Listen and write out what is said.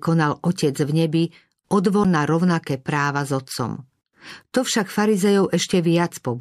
konal Otec v nebi, odvolával na rovnaké práva s Otcom. To však farizejov ešte viac